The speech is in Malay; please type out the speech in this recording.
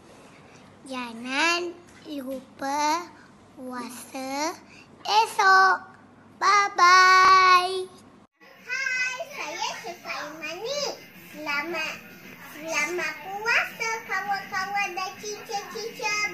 Jangan lupa Puasa esok Bye-bye. Hai, saya Syifa Imani. Selamat, selamat puasa kawan-kawan dan cica-cica.